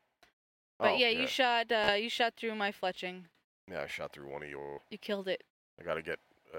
But oh, yeah, yeah, you shot, uh, you shot through my fletching. Yeah, I shot through one of yours. You killed it. I gotta get